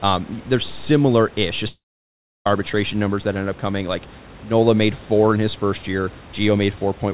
Um, they're similar ish, arbitration numbers that end up coming. Like Nola made four in his first year. Geo made 4.15.